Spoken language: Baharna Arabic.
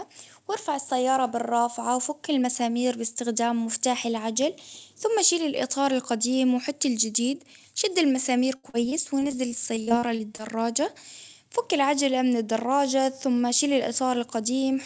وإرفع السيارة بالرافعة ،وفكي المسامير بإستخدام مفتاح العجل، ثم شيلي الإطار القديم وحطي الجديد، شد المسامير كويس ونزل السيارة للدراجة، فك العجلة من الدراجة، ثم شيل الاثار القديم